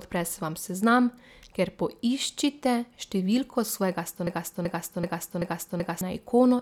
odpre se vam seznam, kjer poiščite številko svojega na ikono